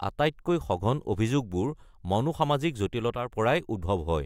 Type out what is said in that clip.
আটাইতকৈ সঘন অভিযোগবোৰ সমাজ-মনস্তাত্ত্বিক জটিলতাৰ পৰাই উদ্ভৱ হয়।